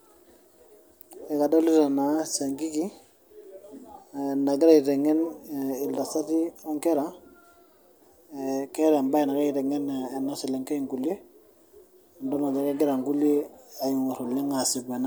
Adolita naa siankiki ,nagira aiteng'en ntasati o nkera. Keata embae nagira aiteng'en ena selenkei inkulie, nidol ajo kegira nkulie aasipu oleng'